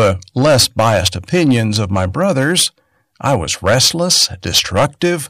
the less biased opinions of my brothers, I was restless, destructive,